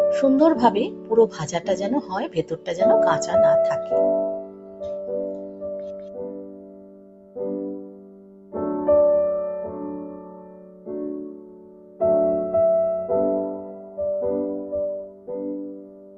সুন্দরভাবে পুরো ভাজাটা যেন হয় ভেতরটা যেন কাঁচা না থাকে